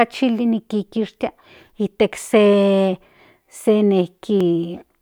chili kikishtia itek se nijki